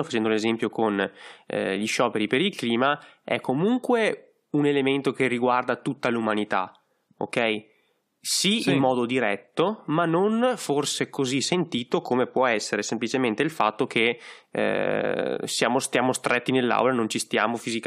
facendo l'esempio con eh, gli scioperi per il clima, è comunque un elemento che riguarda tutta l'umanità, ok? Sì, sì, in modo diretto, ma non forse così sentito come può essere semplicemente il fatto che eh, siamo, stiamo stretti nell'aula e non ci stiamo